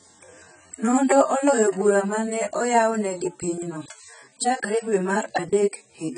Nondo oloyo bura ma ne oyawne gi pinyno chakre dwe mar adek higa